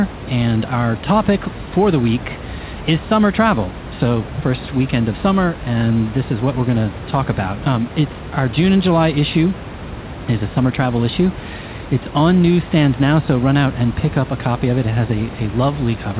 And our topic for the week is summer travel. So, first weekend of summer, and this is what we're going to talk about. Um, it's our June and July issue is a summer travel issue. It's on newsstands now, so run out and pick up a copy of it. It has a, a lovely cover